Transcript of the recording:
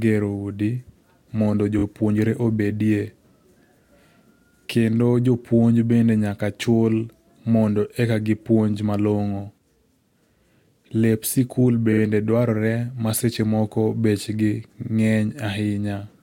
gero udi, mondo jopuonjre obedie. Kendo jopuonj bende nyaka chul mondo eka gipuonj malong'o. Lep sikul bende dwarore ma seche moko bechgi ng'eny ahinya.